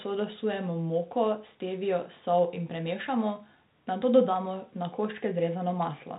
posodo vsujemo moko, stevio, sol in premešamo, nato dodamo na koščke zrezano maslo.